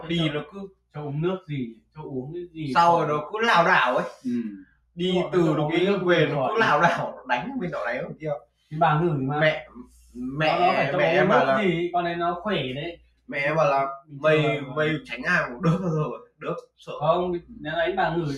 đi nó cứ cho uống nước gì cho uống cái gì sau rồi nó cứ lảo đảo ấy ừ. đi Bọn từ lúc ấy về nó cứ lảo đảo đánh bên đó đánh bên kia thì bà ngửi mà mẹ mẹ nó, phải cho mẹ uống nước gì con này nó khỏe đấy mẹ bảo là mày là... mày tránh hàng cũng đớp rồi đớp sợ không nếu ấy bà ngửi